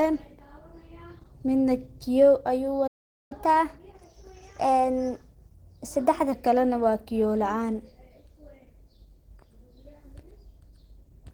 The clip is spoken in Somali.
midna kioo uu wata sedexda kalena waa kioo laan.